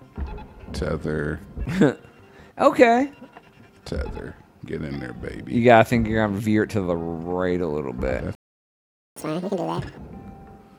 tether. okay. Tether. Get in there, baby. You got. I think you're gonna veer it to the right a little bit. That's fine. We can do that.